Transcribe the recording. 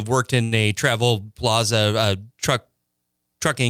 have worked in a travel plaza truck trucking